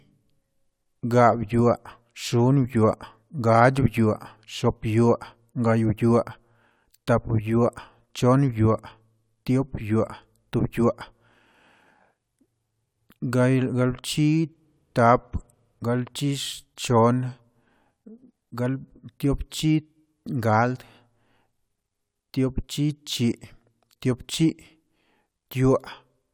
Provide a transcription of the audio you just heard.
gabyoa, xonꞌbyoa, gachbyoa, xopbyoa, gayꞌbyoaꞌ, tapbyoa, chonbyoaꞌ, tiopyoa, tobyoaꞌ, gay galbchi, tap galchi, chon galbtiopchi, galtiopchichi, tiobchi,